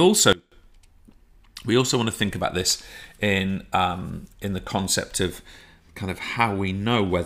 also we also want to think about this in um, in the concept of kind of how we know whether